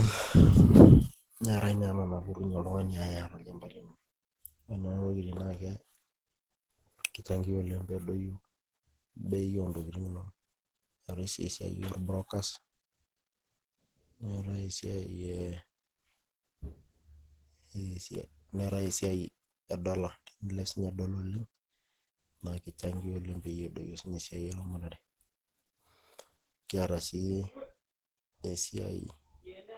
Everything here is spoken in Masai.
neetae naa ena nalotu oltung'ani adumu tolchamba lino ore Nena tokitin naa kichangia oleng pee edoyio bei oo ntokitin enono keetae sii esiai oo Brookers neetae esiai edollar kilep sininye dollar oleng naa kichangia pee edoyio sininye esiai eramatare kiata sii esiai